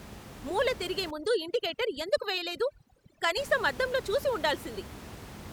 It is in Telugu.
మూల తిరిగే ముందు ఇండికేటర్ ఎందుకు వెయ్యలేదు? కనీసం అద్దంలో చూసి ఉండాల్సింది.